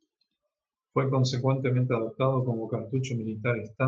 Fue consecuentemente adoptado como cartucho militar